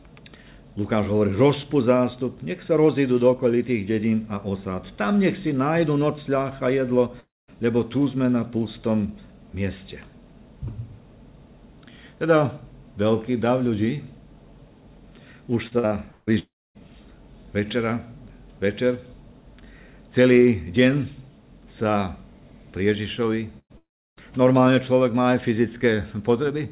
Lukáš hovorí, rozpu zástup, nech sa rozídu do okolitých dedín a osád. Tam nech si nájdu nocľah a jedlo, lebo tu sme na pustom mieste. Teda veľký dav ľudí, už sa blíži večera, večer, celý deň sa pri Ježišovi. Normálne človek má aj fyzické potreby.